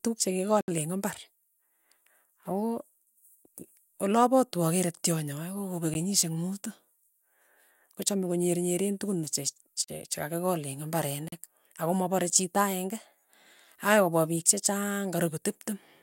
chekikikol eng' imbar, ako, olapatu akere tyonyi kokapek kenyishek mutu, kochame konyernyeren tukun ochei che chakakikol eng' imbarenik, ako mapare chito aeng'e, akoi kopwa piik chechang karipu tiptem.